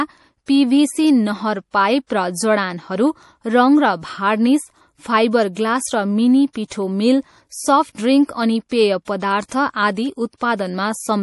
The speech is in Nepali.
पिभिसी नहर पाइप र जडानहरू, रङ र भार्निस, फाइबरग्लास र मिनी पिठो मिल, सफ्ट ड्रिङ्क अनि पेय पदार्थ, आदि उत्पादनमा